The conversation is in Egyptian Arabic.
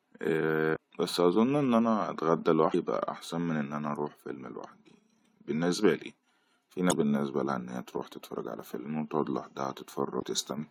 ءءء بس اظن ان انا اتغدى الوحدي احسن من ان اروح فلم الوحدي بالنسبة لي في ناس بنسبالها تتفرج ع فيلم وطول لحظة اتفرج تستمتع